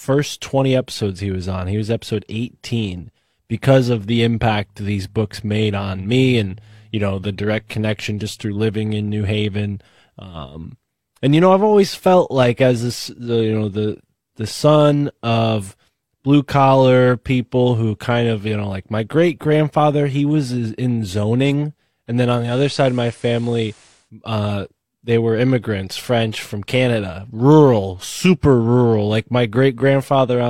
first 20 episodes he was on. He was episode 18 because of the impact these books made on me and, you know, the direct connection just through living in New Haven. Um, and, you know, I've always felt like as this, the, you know, the, the son of blue collar people who kind of, you know, like my great grandfather, he was in zoning and then on the other side of my family, uh, they were immigrants, French from Canada, rural, super rural. Like my great grandfather